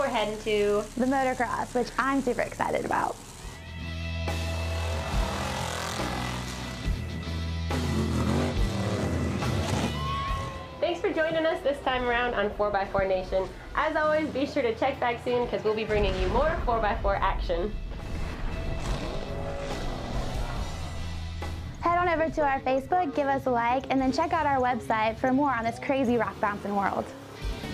we're heading to the motocross, which I'm super excited about. for joining us this time around on 4x4 Nation. As always, be sure to check back soon because we'll be bringing you more 4x4 action. Head on over to our Facebook, give us a like, and then check out our website for more on this crazy rock bouncing world.